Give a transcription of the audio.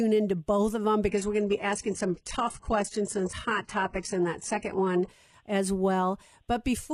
into both of them because we're going to be asking some tough questions and hot topics in that second one as well. But before